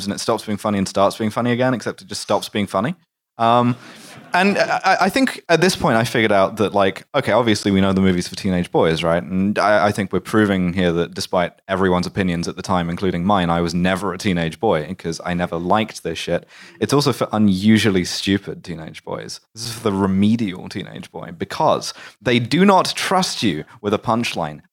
and it stops being funny and starts being funny again, except it just stops being funny. Um, and I, I, think at this point I figured out that like okay, obviously we know the movies for teenage boys, right? And I, I, think we're proving here that despite everyone's opinions at the time, including mine, I was never a teenage boy because I never liked this shit. It's also for unusually stupid teenage boys. This is for the remedial teenage boy because they do not trust you with a punchline.